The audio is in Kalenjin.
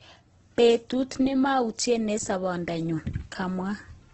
Petut nemautien eng sabondonyun ."kamwa.